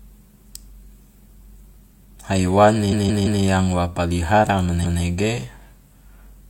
haiwan yang wa palihara manege